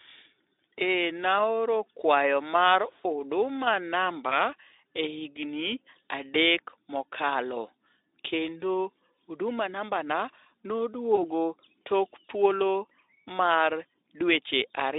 Eh naoro kwayo mar huduma namba e higni adek mokalo kendo huduma namba na noduogo tok thuolo mar dweche ariyo